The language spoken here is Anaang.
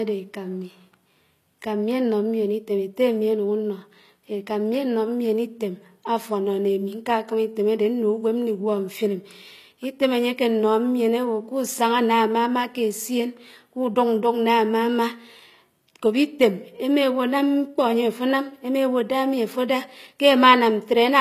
ádò ékámmì. Ékámmì ánó míén itén étté ámì ñnùñ ánó. Ékámmì ánó míén ítém áfóñó né ámí ñkákámi ítém ádé ñnùwém ñnigwó mfiném. Ítém ányéké nó míén áwó kùsáñá ná ámámá k’éssien, k’ùdùk ñdùk ná ámámá, kòb ítém, émáwò nám mkpó ányém áfónám, émá éwó dámí áfó dá, ké ámánám ñtéré